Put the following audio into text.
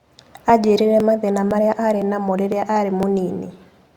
Aanjĩrire mathĩna marĩa aarĩ namo rĩrĩa arĩ mũnini.